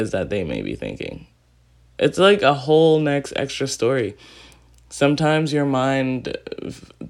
is that they may be thinking. It's like a whole next extra story. Sometimes your mind f-